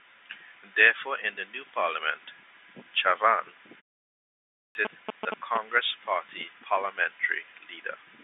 Therefore in the new Parliament, Chavan elected the Congress Party Parliamentary leader.